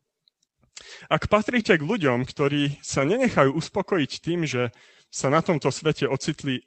Ak patríte k ľuďom, ktorí sa nenechajú uspokojiť tým, že sa na tomto svete ocitli